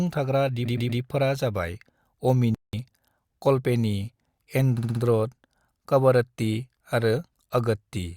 थाग्रा दिपफोरा जाबाय अमिनी, कल्पेनी एन्ड्रोट, कवरत्ती आरो अगत्ती ।